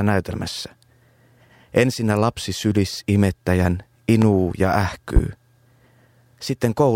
näytelmässä. Ensinnä lapsi sylis imettäjän, inuu ja ähkyy. Sitten